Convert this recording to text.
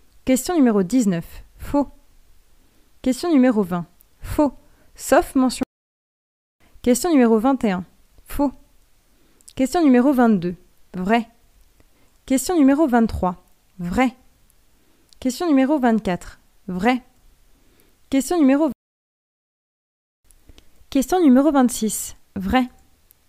Question numéro 19. Faux. Question numéro 20. Faux. Sauf mention Question numéro 21. Faux. Question numéro 22. Vrai. Question numéro 23. Vrai. Question numéro 24. Vrai. Question numéro Question numéro 26. Vrai.